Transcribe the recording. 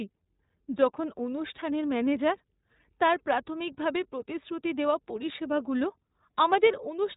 যখন অনুষ্ঠানের ম্যানেজার তাঁর প্রাথমিকভাবে প্রতিশ্রুতি দেওয়া পরিষেবাগুলো আমাদের